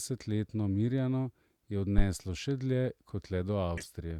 Mirjano je odneslo še dlje kot le do Avstrije.